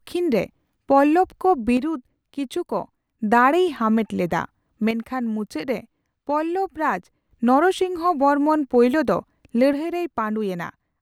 ᱪᱷᱤᱱ ᱨᱮ ᱯᱚᱞᱞᱵᱚᱠᱚ ᱵᱤᱨᱩᱫ ᱠᱤᱪᱷᱩᱠ ᱫᱟᱲᱮᱭ ᱦᱟᱢᱮᱴ ᱞᱮᱫᱟ, ᱢᱮᱱᱠᱷᱟᱱ ᱢᱩᱪᱟᱹᱫᱨᱮ ᱯᱚᱞᱞᱵᱚ ᱨᱟᱡᱽ ᱱᱚᱨᱥᱤᱝᱦᱚ ᱵᱚᱨᱢᱚᱱ ᱯᱳᱭᱞᱳ ᱫᱚ ᱞᱟᱹᱲᱦᱟᱹᱭ ᱨᱮᱭ ᱯᱟᱹᱰᱩ ᱮᱱᱟ